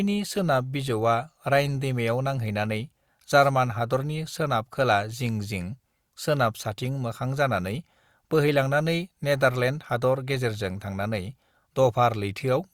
सोनाब बिजौवा राइन दैमायाव नांहैनानै जार्मान हादरनि सोनाब खोला जिं जिं सोनाब साथिं मोखां जानानै बोहैलांनानै नेदारलेन्द हादर गेजेरजों थांनानै डभार लैथोयाव